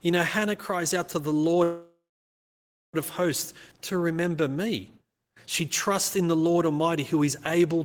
You know, Hannah cries out to the Lord of hosts to remember me. She trusts in the Lord Almighty who is able